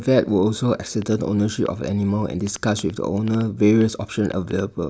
vet would also ascertain ownership of animal and discuss with the owner various options available